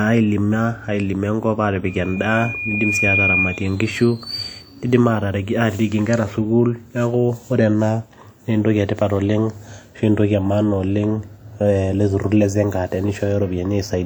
ailima engop airemoki endaa neidim sii aataramatie enkishu niidim aatorikie enkera sukuul neeku ore ena naa entoki etipat oleng' ashu entoki emaana oleng' ele turrur leZenka teneishooyo iropiyiani aisho